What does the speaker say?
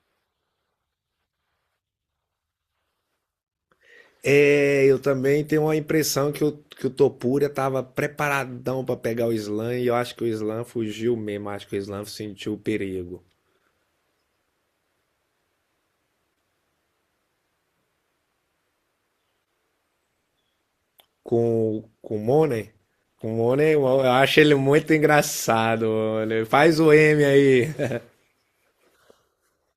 É, eu também tenho uma impressão que o, que o Topuria estava preparadão para pegar o Islam e eu acho que o Islam fugiu mesmo, acho que o Islam sentiu o perigo. Com, com o Money, com o Money, eu eu acho ele muito engraçado, Money. Faz o M aí,